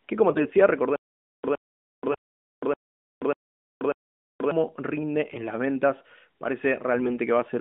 que como te decía, recordemos cómo rinde en las ventas. Parece realmente que va a ser